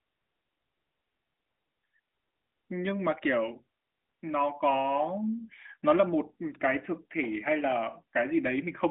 nhưng mà kiểu nó có nó là một cái thực thể hay là cái gì đấy mình không